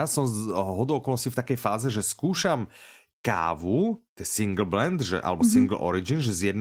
som z hodou okolností v takej fáze, že skúšam kávu, to single blend, že, alebo mm-hmm. single origin, že z